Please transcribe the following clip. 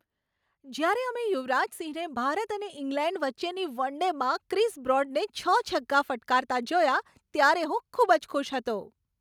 જ્યારે અમે યુવરાજ સિંહને ભારત અને ઇંગ્લેન્ડ વચ્ચેની વન ડેમાં ક્રિસ બ્રોડને છ છગ્ગા ફટકારતા જોયા, ત્યારે હું ખૂબ જ ખુશ હતો.